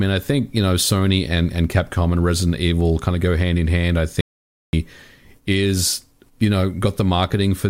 mean, I think you know Sony and and Capcom and Resident Evil kind of go hand in hand. I think is you know got the marketing for